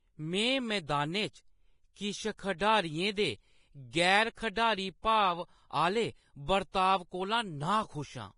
मैं मदानै च किश खढारियें दे गैर-खढारी भाव आह्‌ले बर्ताव कोला नाखुश आं।